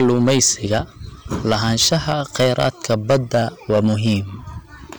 kalluumeysiga, lahaanshaha kheyraadka badda waa muhiim.